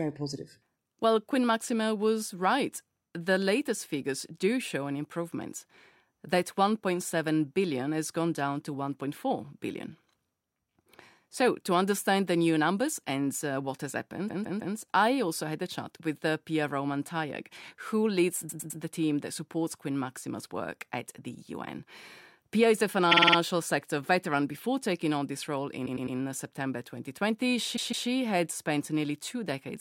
very positive. Well, Queen Maxima was right. The latest figures do show an improvement. That 1.7 billion has gone down to 1.4 billion. So, to understand the new numbers and uh, what has happened, I also had a chat with uh, Pia Roman Tayag, who leads the team that supports Queen Maxima's work at the UN. Pierre is a financial sector veteran. Before taking on this role in uh, September 2020, she had spent nearly two decades